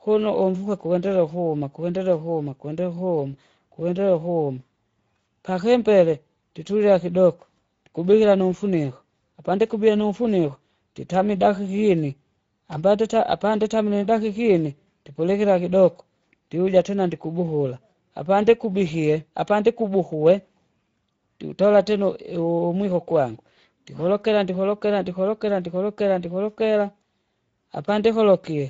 Kuno umvuke ukuendelea ukuma ukuendelea ukuma kuendelee ukuma, kuendelee ukuma, pakimpele nditulia kidoko, ndikubikira numfuniko, apandikubie numfuniko, nditama idakika ini, ambandita apandita muni idakika ini, ndipulikira kidoko, ndiuja tena ndikubuhula apandikubihie apandikubuhuwe, ndiutola tino iu- umwiko kwangu, ndiholokera ndiholokera ndihorokera ndiholokera ndiholokera! apandiholokie